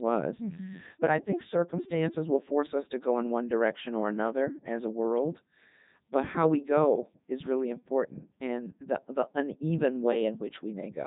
was mm-hmm. but i think circumstances will force us to go in one direction or another as a world but how we go is really important and the, the uneven way in which we may go.